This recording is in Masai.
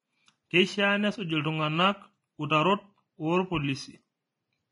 Keishaa nesuj ltung'ana utarot oo lpolisi